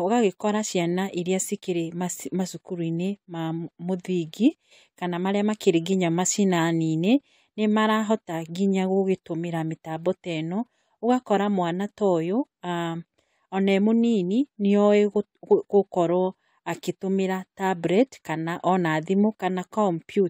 ũgagĩkora ciana irĩa cikĩrĩ macukuru -inĩ ma mũthingi kana makĩrĩ macinani nĩ marahota nginya gũtũmĩra mĩtambo ĩo. Ũgakora mwana ta ũyũ ona e mũnini nĩoĩ gũkorwo agĩtũmĩra tablet kana ona thimũ kana komputa